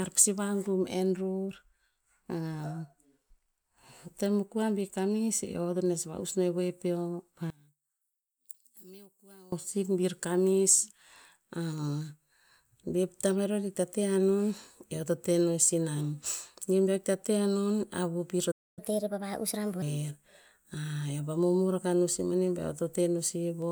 to pasi vagum en ror. O tem o kua bi kamis, e eo ve tones va'us no e voe peo, me o koa hosik bir kamis. be tameroer hik ta te hanon, eoto te no e sinan. Ge beo hik ta te ano, avu pir to terer pa va'us raboer. Eo pa momor akanosi manih bah eoto te no sih von